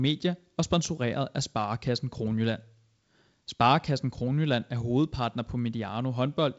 Media og sponsoreret af Sparekassen Kronjylland. Sparekassen Kronjylland er hovedpartner på Mediano håndbold